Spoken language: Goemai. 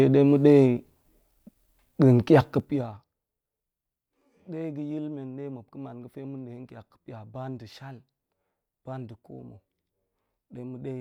ɗe mu ɗe i da̱a̱n tiak ga̱ pya, ɗe ga̱yi men de muao ga̱ man ga̱fe ma̱n ɗe da̱a̱n tlak ga̱ pya ban de shal, ban de ko ma̱ ɗe ma̱